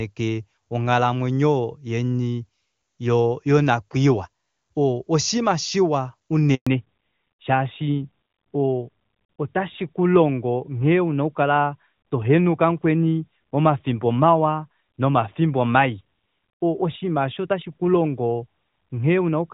onghalamwenyo yeni yonakwiiwa o oshinima shiwa unene shaashi oo otashikulungo nghene una okukala tohenuka mukweni momafimbo mawa nomafimbo mayi oshinima eshi otashikulongo nghee una